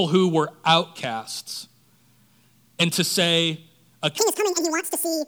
who were outcasts, and to say, A king is coming and he wants to see